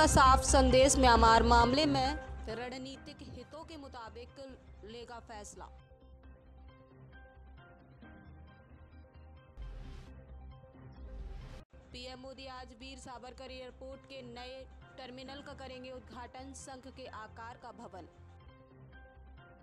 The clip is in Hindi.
का साफ संदेश म्यांमार मामले में रणनीतिक हितों के मुताबिक लेगा फैसला पीएम मोदी आज वीर सावरकर एयरपोर्ट के नए टर्मिनल का करेंगे उद्घाटन संघ के आकार का भवन